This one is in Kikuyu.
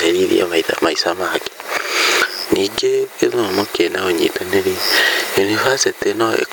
maica make. Ningĩ gĩthomo kĩna ũnyitanĩri, yunibacĩtĩ no